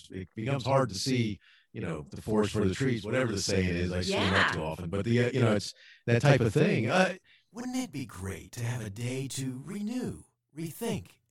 it becomes hard to see you know the forest for the trees whatever the saying is i scream yeah. up too often but the uh, you know it's that type of thing uh, wouldn't it be great to have a day to renew rethink